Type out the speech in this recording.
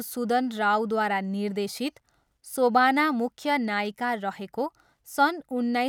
मधुसुधन रावद्वारा निर्देशित, सोबाना मुख्य नायिका रहेको सन् उन्नाइस